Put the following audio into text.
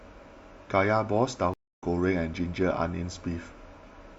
Kaya Balls Tauhu Goreng and Ginger Onions Beef